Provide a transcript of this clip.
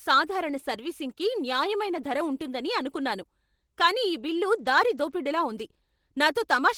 సాధారణ సర్వీసింగ్కి న్యాయమైన ధర ఉంటుందని అనుకున్నాను, కానీ ఈ బిల్లు దారిదోపిడిలా ఉంది! నాతో తమాషా